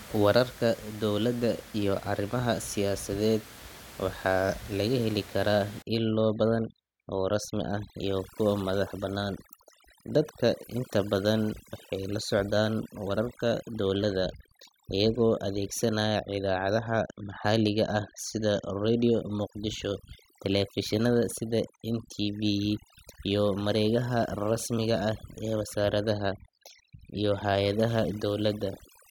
Wararka dowladda iyo arrimaha siyaasadeed waxaa laga heli karaa ilo badan oo rasmi ah iyo kuwo madax bannaan. Dadka inta badan waxay la socdaan wararka dowladda iyagoo adeegsanaya idaacadaha maxalliga ah sida Radio Muqdisho, telefishinada sida SNTV, iyo mareegaha rasmiga ah ee wasaaradaha iyo hay’adaha dowladda.